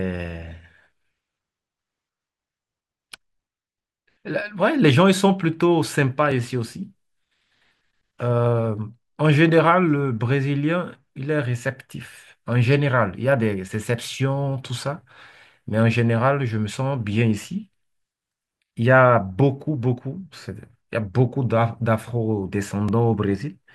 La- Ouais, les gens, ils sont plutôt sympas ici aussi. Euh, en général, le Brésilien, il est réceptif. En général, il y a des exceptions, tout ça. Mais en général, je me sens bien ici. Il y a beaucoup, beaucoup, c'est- il y a beaucoup d'Af- d'afro-descendants au Brésil.